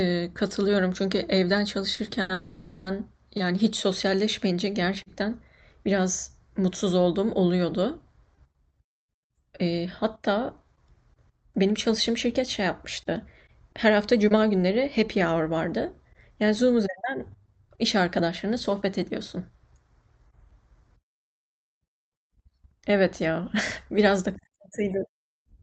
Eee, katılıyorum çünkü evden çalışırken, yani, hiç sosyalleşmeyince gerçekten biraz mutsuz olduğum oluyordu. Eee, hatta benim çalıştığım şirket şey yapmıştı, her hafta cuma günleri happy hour vardı. Yani, Zoom üzerinden iş arkadaşlarınla sohbet ediyorsun. Evet ya, biraz da